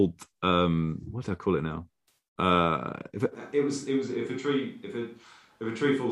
um what do I call it now? Uh, if, it was it was if a tree if a if a tree falls